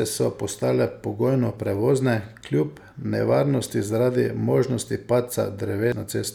so postale pogojno prevozne, kljub nevarnosti zaradi možnosti padca dreves na cesto.